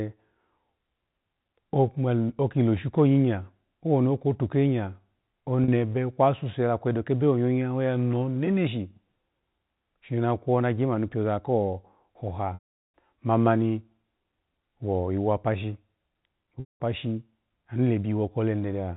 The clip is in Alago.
dede, oki loshun ko nyinya onebe kwashusa kwe edo kebe wonyo nya ono neshishi, shini onakwo, shini onagye manu biza kokoha, mumani wo iwopashi iwopashi anu lema biwokole ni dedela